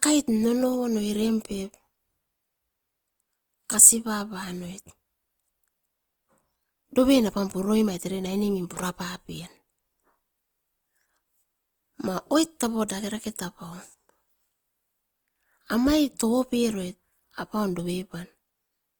kakait nonoi eren pep kasi papa noit, doven apan puroi mait eren pura papien. Ma oit tapo dakere tapaum, amai tope roit apun dovepan,